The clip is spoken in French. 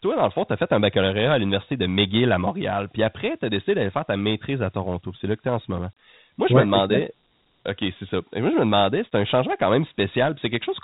Toi, dans le fond, tu as fait un baccalauréat à l'Université de McGill à Montréal. Puis après, tu as décidé d'aller faire ta maîtrise à Toronto. C'est là que tu es en ce moment. Moi, je me demandais. OK, c'est ça. moi, je me demandais, c'est un changement quand même spécial. Puis c'est quelque chose